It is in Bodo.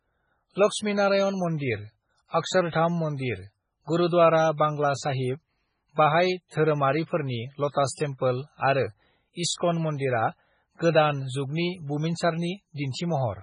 "लक्ष्मीनारायण मन्दिर, अक्षरधाम मन्दिर, गुरुद्वारा बांग्ला साहिब, बाहाइ धोरोमारिफोरनि ल'टास टेम्पोल आरो इस्कन मन्दिरा गोदान जुगनि बुमिनसारनि दिन्थिमहर।"